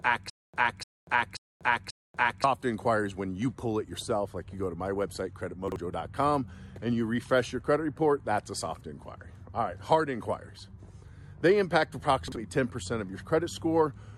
Soft inquiry is when you pull it yourself, like you go to my website, creditmojo.com, and you refresh your credit report. That's a soft inquiry. All right, hard inquiries. They impact approximately 10% of your credit score,